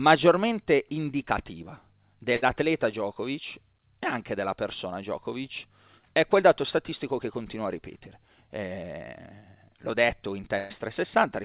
maggiormente indicativa dell'atleta Djokovic e anche della persona Djokovic è quel dato statistico che continuo a ripetere. Eh, l'ho detto in Tennis 360,